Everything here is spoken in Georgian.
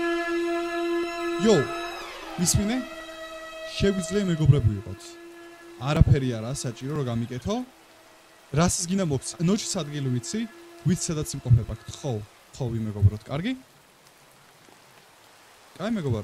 იო! მისმინე? შეგვიძლია მეგობრები ვიყოთ. არაფერი არა საჭირო რომ გამიკეთო. რას გინდა მოგცა? ნოჩი სადგილი ვიცი, ვიცი სადაც იმყოფება. ხო, ხო ვიმეგობროთ, კარგი? კაი მეგობარო.